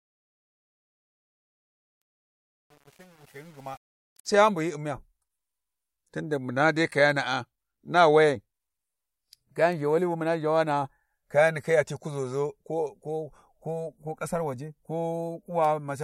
be'e mata subu shekari kayan, to wulthi wulthighun gma sai yani buhyi u'miya. Tundi muna dai kayana'a na wayai kayani zhewali wi muna zhawana'a kayani kai yati kuzu ko ko kasar waje ko kuwa maca